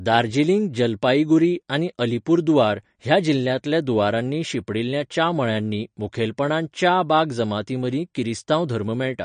दार्जिलिंग, जलपाईगुरी आनी अलीपुरदुआर ह्या जिल्ह्यांतल्या दूअरांनी शिंपडिल्ल्या च्या मळ्यांनी मुखेलपणान च्या बाग जमातींमदीं किरिस्तांव धर्म मेळटा.